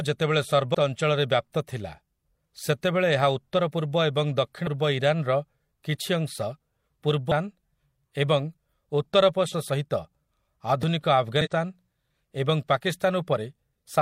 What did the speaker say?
ଯେତେବେଳେ ସର୍ବ ଅଞ୍ଚଳରେ ବ୍ୟାପ୍ତ ଥିଲା ସେତେବେଳେ ଏହା ଉତ୍ତରପୂର୍ବ ଏବଂ ଦକ୍ଷିଣପୂର୍ବ ଇରାନ୍‌ର କିଛି ଅଂଶ, ପୂର୍ବ ଏବଂ ଉତ୍ତରପଶ୍ଚିମ ସହିତ ଆଧୁନିକ ଆଫ୍‌ଗାନିସ୍ତାନ୍ ଏବଂ ପାକିସ୍ତାନ୍ ଉପରେ